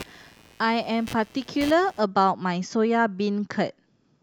I am particular about my Soya Beancurd